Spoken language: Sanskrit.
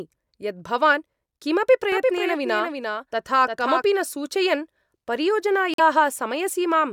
यत् भवान् किमपि प्रयत्नेन विना तथा कमपि न सूचयन् परियोजनायाः समयसीमां